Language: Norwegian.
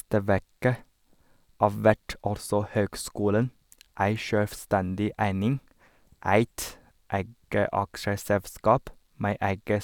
neste veke av vert altså høgskulen ei sjølvstendig eining, eit eige aksjeselskap med eige